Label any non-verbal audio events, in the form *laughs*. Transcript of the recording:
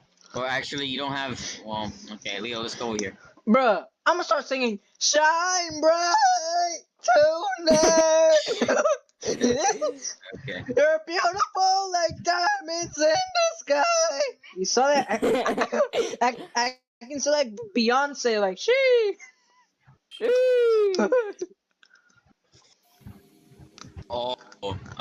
Well, actually, you don't have. Well, okay, Leo, let's go here. Bruh, I'm gonna start singing "Shine Bright Tonight." *laughs* *laughs* okay. *laughs* You're beautiful like diamonds in the sky. You saw that? I, I, I, can see like Beyonce, like she, she. oh, okay. Oh.